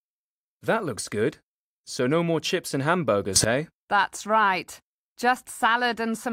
That looks good. So no more chips and hamburgers, hey? That's right. Just salad and some